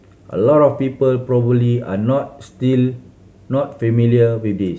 a lot of people probably are not still not familiar with this